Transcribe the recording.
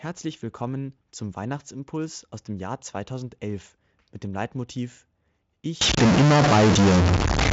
Herzlich willkommen zum Weihnachtsimpuls aus dem Jahr 2011 mit dem Leitmotiv Ich bin immer bei dir